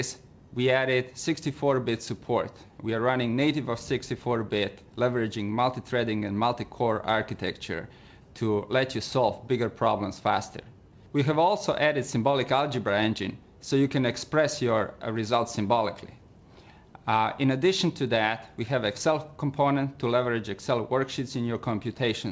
we added 64-bit support. We are running native of 64-bit, leveraging multi-threading and multi-core architecture to let you solve bigger problems faster. We have also added symbolic algebra engine, so you can express your uh, results symbolically. Uh, in addition to that, we have Excel component to leverage Excel worksheets in your computations,